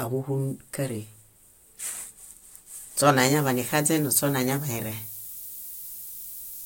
áhuhukaree, ośona añaḃanixaźen, ośona añaḃaerẽ,